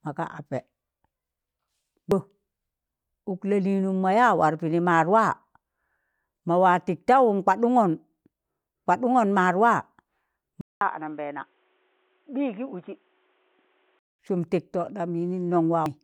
ma ga apẹ, ụk lalịnmum mọ ya war pịdị mad wa mọ wa tiktawun kwaɗungon kwaɗungon maad wa mo ya anambẹẹna ɓi ̣gị ụzị sụm tịktọ nam nọn nọn wa